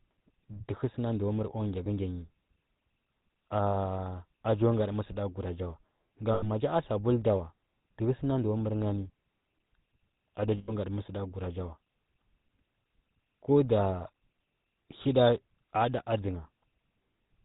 dehə ndə məra ku gyakəgya nyi a cho ngatə məsədakura cha wa ngam ma cha a sabul da wa dəhə səndə mvrə nganə ada gaty məsədakkura cha wa ko da həda tə da dzəgha